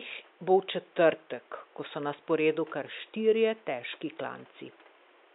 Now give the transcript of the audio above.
bo v četrtek, ko so na sporedu kar štirje težki klanci.